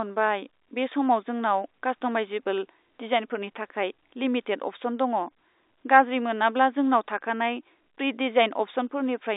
मोनबाय, बे समाव जोंनाव कास्ट'माइजेबोल डिजाइनफोरनि थाखाय लिमिटेड अप्शन दङ। गाज्रि मोनाब्ला जोंनाव थाखानाय प्रि डिजाइन्ड अप्शनफोरनिफ्रायनो